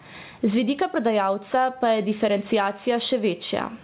Z vidika prodajalca pa je diferenciacija še večja.